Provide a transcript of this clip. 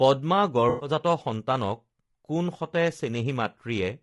পদ্মা গৰ্ভজাত সন্তানক কোন সতে চেনেহী মাতৃয়ে